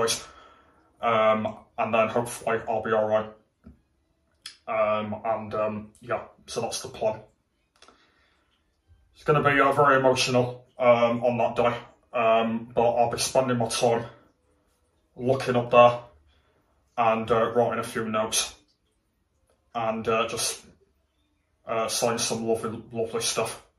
dice. Um, and then hopefully I'll be alright. Um, and um, yeah, so that's the plan. It's going to be uh, very emotional um, on that day, um, but I'll be spending my time looking up there and uh, writing a few notes and uh, just uh, sign some lovely, lovely stuff